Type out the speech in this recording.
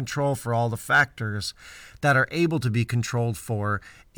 control for all the factors that are able to be controlled for